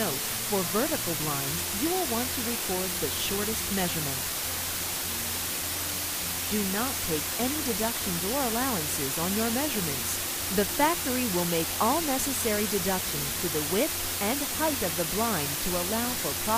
note, for vertical blinds, you will want to record the shortest measurement. Do not take any deductions or allowances on your measurements. The factory will make all necessary deductions to the width and height of the blind to allow for proper